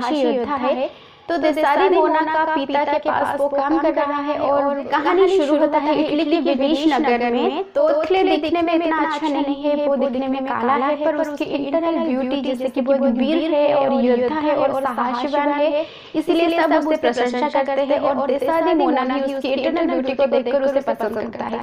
साहसी योद्धा है तो देसारी मोना का पिता के पास वो काम कर रहा है और कहानी शुरू होता है इटली के विनीश नगर में तोथले दिखने में इतना अच्छा नहीं है वो दिखने में काला है पर उसकी इंटरनल ब्यूटी जैसे कि वो एक वीर है और योद्धा है और साहसवान है इसीलिए सब उससे प्रशंसा करते हैं और देसादी मोना भी उसकी इंटरनल ब्यूटी को देख उसे पसंद करता